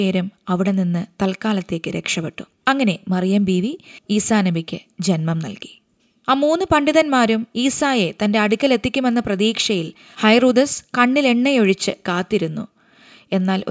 പേരും അവിടെ നിന്ന് തൽക്കാലത്തേക്ക് രക്ഷപ്പെട്ടു അങ്ങനെ മറിയം ബീവി ഈസാ നബിക്ക് ജന്മം നൽകി ആ മൂന്ന് പണ്ഡിതന്മാരും ഈസായെ തന്റെ എത്തിക്കുമെന്ന പ്രതീക്ഷയിൽ ഹൈറൂദസ് കണ്ണിൽ എണ്ണയൊഴിച്ച് കാത്തിരുന്നു എന്നാൽ